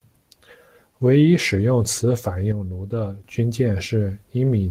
唯一使用此反应炉的军舰是尼米